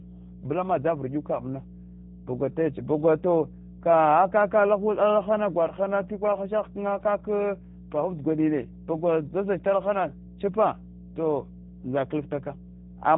bula ma dsa vir duka kaghmna bagula todseche baggula to kaka alaha alahun alahana ghuladhema tikuk hasha hkna kaka paghf ghladine bagula zazch tuma alalana chipa to ndsa kiftaka